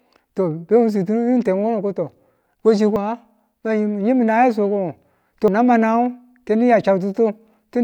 to beni swetinu temu kono koto washi ko nga mi yiu min naye so ko ngo to nama nagang keni ya chaptutu tini